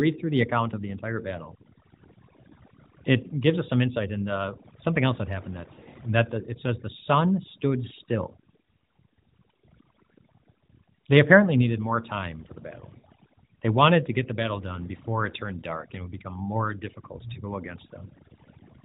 read through the account of the entire battle, it gives us some insight into something else that happened that day, and that the, it says the sun stood still. They apparently needed more time for the battle. They wanted to get the battle done before it turned dark and would become more difficult to go against them.